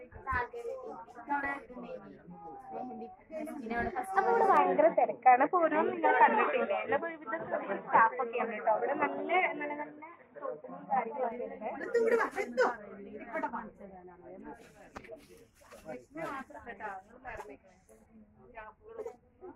പിന്നെ ഫസ്റ്റ് അപ്പൊ അവിടെ ഭയങ്കര തിരക്കാണ് അപ്പൊ ഓരോ നിങ്ങൾ കണ്ടിട്ടില്ലേ എല്ലാ വിവിധ സ്റ്റാഫ് ഒക്കെ ഉണ്ട് കേട്ടോ അവിടെ നല്ല നല്ല നല്ല കാര്യങ്ങളൊക്കെ ഉണ്ട്